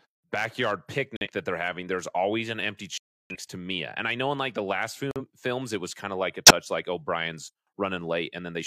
backyard picnic that they're having there's always an empty chair next to Mia and I know in like the last few films it was kind of like a touch like oh Brian's running late and then they